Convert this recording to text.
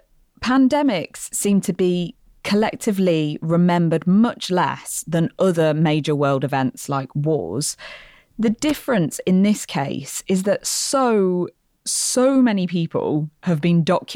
pandemics seem to be collectively remembered much less than other major world events like wars. The difference in this case is that so, so many people have been